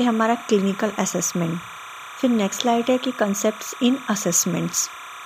है हमारा clinical assessment फिर नेक्स्ट स्लाइड है कि कंसेप्ट इन असेसमेंट्स